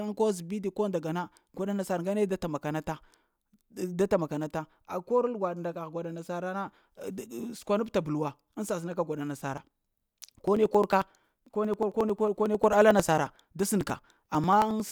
daŋ səbita ko gndaga na gwaɗa nasar ŋgane da tama ka nata da tama ka nata a korel nda kagh gwaɗa nasara na na səkwa nabta belwa ŋ sasna ka gwaɗa nasara. Kone kor ka kone kor kone-kone kor ala nasara da sənka. Amma ŋ